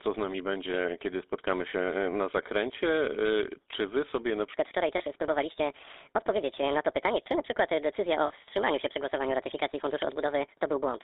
Co z nami będzie, kiedy spotkamy się na zakręcie. Czy wy sobie na przykład wczoraj też spróbowaliście odpowiedzieć na to pytanie, czy na przykład decyzja o wstrzymaniu się przy głosowaniu ratyfikacji Funduszu Odbudowy to był błąd?